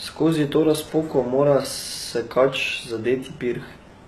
Skozi to razpoko mora sekač zadeti pirh.